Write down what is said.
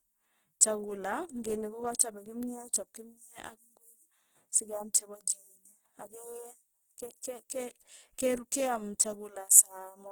chakula ng'ele kokachape kimyee, achap kimyee ak ingwek sikeaam chepo jioni, ake ke- ke- ke keaam chakula saa